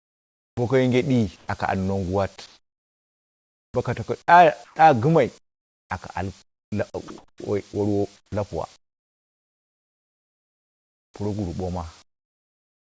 boka yinge dii dong guwat buka tako ɗa, ɗu gɨmai aka ala la woi worwo la puwa, proguru ɓoma,